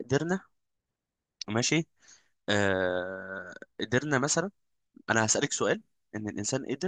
قدرنا ماشي آه قدرنا مثلا انا هسالك سؤال ان الانسان قدر